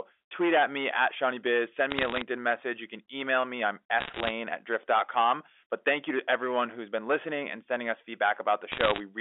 tweet at me at Shawnee Biz, send me a LinkedIn message. You can email me. I'm slane at drift.com. But thank you to everyone who's been listening and sending us feedback about the show. We